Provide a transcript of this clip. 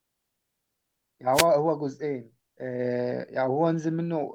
يعني هو هو جزئين آه، يعني هو نزل منه